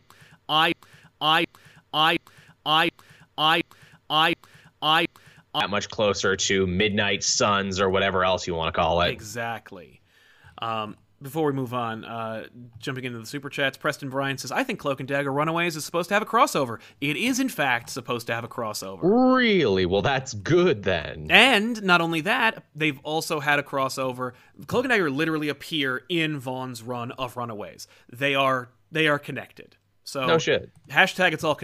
that much closer to Midnight Suns or whatever else you want to call it. Exactly. Um, before we move on, uh, jumping into the super chats, Preston Bryan says, "I think Cloak and Dagger Runaways is supposed to have a crossover. It is, in fact, supposed to have a crossover." Really? Well, that's good then. And not only that, they've also had a crossover. Cloak and Dagger literally appear in Vaughan's run of Runaways. They are they are connected. So no shit. Hashtag it's all